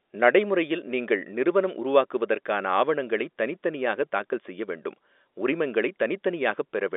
நடைமுறையில், நீங்கள் நிறுவனம் உருவாக்குவதற்கான ஆவணங்களைத் தனித்தனியாகத் தாக்கல் செய்ய வேண்டும், உரிமங்களைத் தனித்தனியாகப் பெற